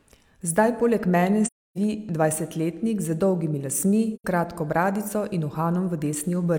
Zdaj poleg mene sedi dvajsetletnik z dolgimi lasmi, kratko bradico in uhanom v desni